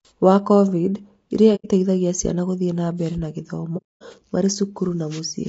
wa COVID, ĩrĩa ĩteithagia ciana gũthiĩ na mbere na gĩthomo marĩ cukuru na mũcĩĩ.